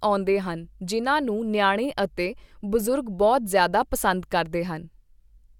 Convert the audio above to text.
ਆਉਂਦੇ ਹਨ, ਜਿਨ੍ਹਾਂ ਨੂੰ ਨਿਆਣੇ ਅਤੇ ਬਜ਼ੁਰਗ ਬਹੁਤ ਜ਼ਿਆਦਾ ਪਸੰਦ ਕਰਦੇ ਹਨ